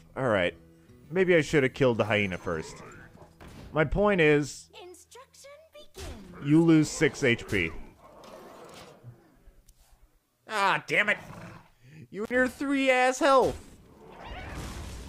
Alright. Maybe I should have killed the hyena first. My point is, you lose 6 HP. Ah, damn it! You your three ass health!